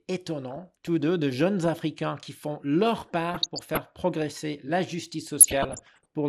étonnants, tous deux de jeunes Africains qui font leur part pour faire progresser la justice sociale pour